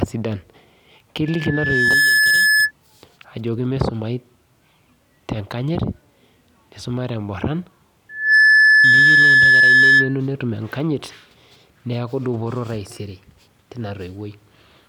sidan keliku inatoiwoi enkerai ajoki misumai tenkanyit neyiolou inakerai nengenu netum enkanyit neaku dupoto taisere tina toiwoi